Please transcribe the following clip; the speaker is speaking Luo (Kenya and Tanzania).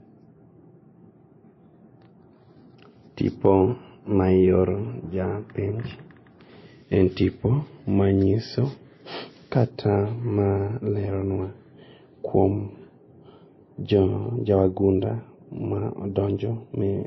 Tipo ma ioro japenj en tipo manyiso kata maleronwa kuom jowagunda ma odonjo ma